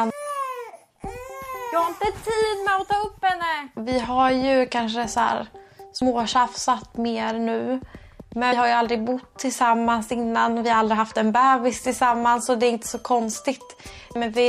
Jag har inte tid med att ta upp henne! Vi har ju kanske så här småtjafsat mer nu. Men har ju aldrig bott tillsammans innan. Vi har aldrig haft en bebis tillsammans så det är inte så konstigt. Men vi